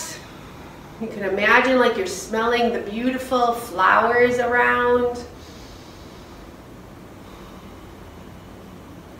You can imagine like you're smelling the beautiful flowers around.